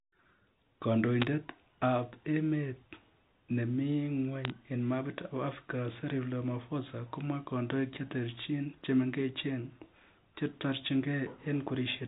Kandoindet ab emet nemii ing'uny eng mapit ab Afrika Cyril Ramaphosa komwa kandoik cheterchin chemengechen chetaretigei eng kwerishetab